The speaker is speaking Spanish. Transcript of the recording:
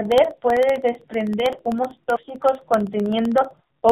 arder puede desprender humos tóxicos conteniendo